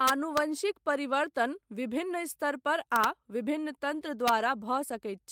आनुवंशिक परिवर्तन विभिन्न स्तर पर आ विभिन्न तन्त्र द्वारा भऽ सकैत